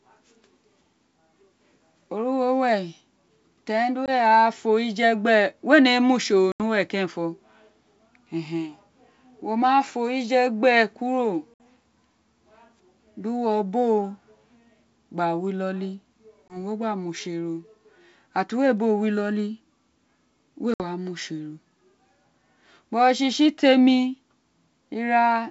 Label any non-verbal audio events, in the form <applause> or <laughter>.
origho uwe teren dí uwo re wa forije we ne mí mi utse ro na we kerenfo wo ma forije gbe kuro bí owobo gba wi iloli we wa mi utse ro <unintelligible> tsi tsi temí ira